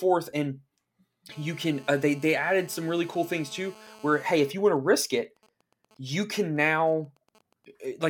forth and you can uh, they they added some really cool things too where hey if you want to risk it you can now uh, uh, like